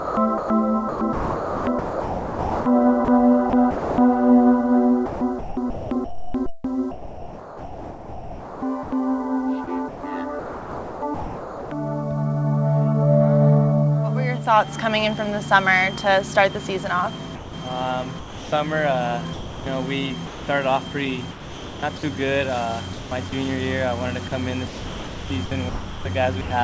What were your thoughts coming in from the summer to start the season off? Um, summer, uh, you know, we started off pretty not too good. Uh, my junior year, I wanted to come in the season with the guys we have,